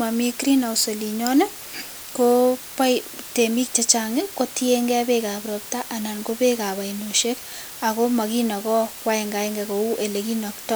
momi greenghouse olinyon ii, ko temik chechang ii kotiengei peekab ropta anan ko peekab ainoisiek, ako makinoko kwa akenga kenge kou olekinoktoi